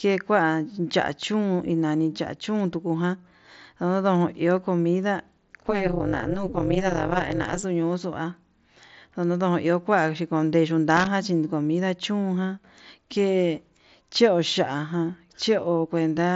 Che kuan cha chún nani cha chún ndukuján ndodon iho comida kue nguna iho comida dada vaxuu ñuxuu va udodon kua xhikón, ndeyun ndaje yeye comida chún ján ke chó ya'a ján cho kuenta